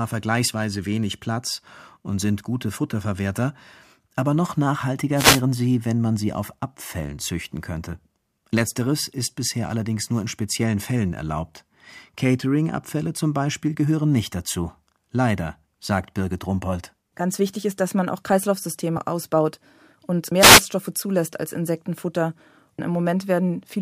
vergleichsweise wenig Platz und sind gute Futterverwerter, aber noch nachhaltiger wären sie, wenn man sie auf Abfällen züchten könnte. Letzteres ist bisher allerdings nur in speziellen Fällen erlaubt. Catering-Abfälle zum Beispiel gehören nicht dazu. Leider, sagt Birgit Rumpold. Ganz wichtig ist, dass man auch Kreislaufsysteme ausbaut und mehr Reststoffe zulässt als Insektenfutter im Moment werden viele